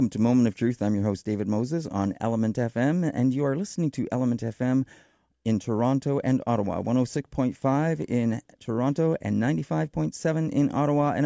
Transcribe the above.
to Moment of Truth. I'm your host, David Moses, on Element FM, and you are listening to Element FM in Toronto and Ottawa, 106.5 in Toronto and 95.7 in Ottawa. And